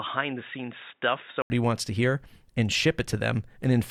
behind the scenes stuff somebody wants to hear and ship it to them. And in